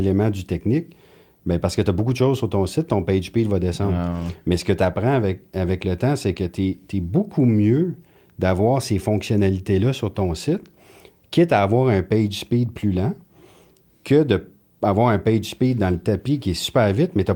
élément du technique, bien, parce que tu as beaucoup de choses sur ton site, ton page speed va descendre. Ah Mais ce que tu apprends avec, avec le temps, c'est que tu es beaucoup mieux d'avoir ces fonctionnalités-là sur ton site quitte à avoir un page speed plus lent que d'avoir un page speed dans le tapis qui est super vite, mais tu n'as